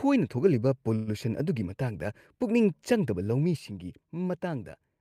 ꯃꯈꯣꯏꯅ ꯊꯣꯛꯍꯜꯂꯤꯕ ꯄꯣꯂꯨꯁꯟ ꯑꯗꯨꯒꯤ ꯃꯇꯥꯡꯗ ꯄꯨꯛꯅꯤꯡ ꯆꯪꯗꯕ ꯂꯧꯃꯤꯁꯤꯡꯒꯤ ꯃꯇꯥꯡꯗ ꯑꯩ